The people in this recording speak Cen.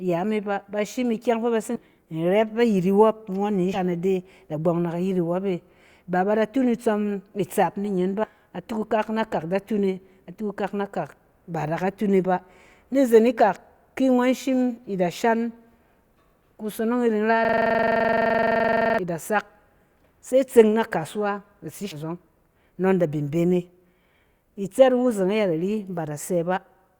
yame bá, ba shim ikyɛng fɛ ba tsin rɛp ayit iwɔp ngɔn ni shan ide kagbung na kayit iwɔp. ba ba tung itsɔm itsaap ni ne bá, atuk kak na kak da tung e, atuk kak na kak ba da tung e bá. Ni zeng ikak, ki ngɔn shim i da shan, kushonong yit in ra yit, i da sak, se i tseng na kasuwa, i da tsi azɔng, nɔng i da bin bene, i tsɛt iwu azeng ayɛt ari, ba da sɛ wu bá,